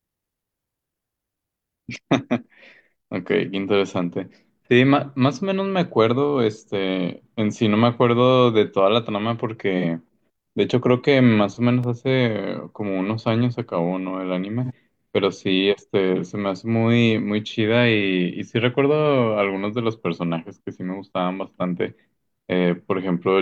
Ok, qué interesante. Sí, ma- más o menos me acuerdo, este, en sí no me acuerdo de toda la trama porque, de hecho creo que más o menos hace como unos años acabó, ¿no? El anime, pero sí, este, se me hace muy, muy chida y, y sí recuerdo algunos de los personajes que sí me gustaban bastante, eh, por ejemplo,